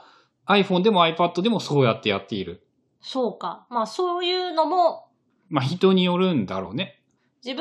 iPhone でも iPad でもそうやってやっている。そうか。まあそういうのも。まあ人によるんだろうね。自